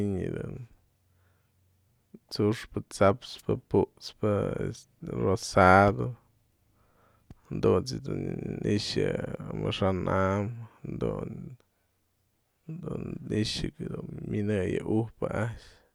jyaminë, tsu'uxpë, tsa'ap pë, putspë, rosado, dunt's yë dun i'ixa amaxa'an am dun dun i'ixa dun myënëy yë ujpë a'ax.